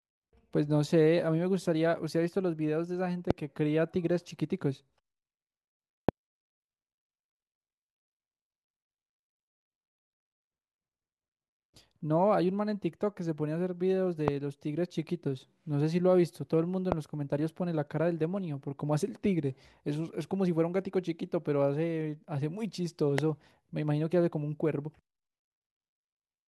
Pues no sé, a mí me gustaría, ¿usted ha visto los videos de esa gente que cría tigres chiquiticos? No, hay un man en TikTok que se pone a hacer videos de los tigres chiquitos. No sé si lo ha visto. Todo el mundo en los comentarios pone la cara del demonio por cómo hace el tigre. Es, es como si fuera un gatico chiquito, pero hace, hace muy chistoso. Me imagino que hace como un cuervo.